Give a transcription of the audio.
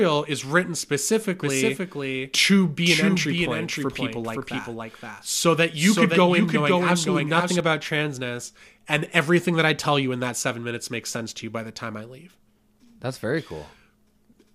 is written specifically to be an entry point for people like that so that you could go in knowing absolutely nothing about transness and everything that I tell you in that 7 minutes makes sense to you by the time I leave. That's very cool.